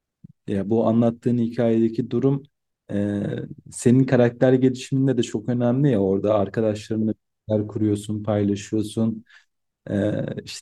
ya bu anlattığın hikayedeki durum e, senin karakter gelişiminde de çok önemli ya. Orada arkadaşlarınla bir şeyler kuruyorsun, paylaşıyorsun. E, işte